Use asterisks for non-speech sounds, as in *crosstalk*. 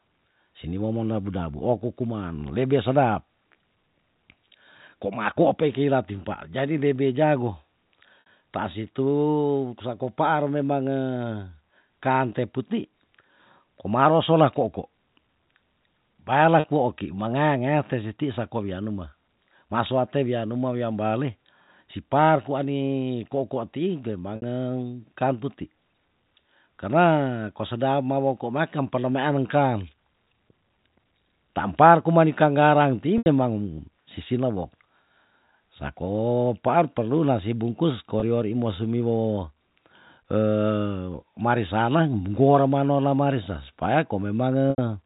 siniwong mo dabu dabu oku kuman lebe sedap komako pei kila timpa jadi lebe jago taas itu sako paar memange kaan te puti kumaro sola ko'ko' baela ku oki mengea ngea te si ti sako wawi anuma maas wate wianu me wiam bale si paar kwa ni ko'ko' ti gerbangeng kaan puti karna kosedap mawo komea kang palemean leng kan taampar kuman ikang garang ti memang sisi newok sako paar perlu nasi bungkus kori ori mo semiwo *hesitation* marisa nang gora mano la marisa supaya ko memange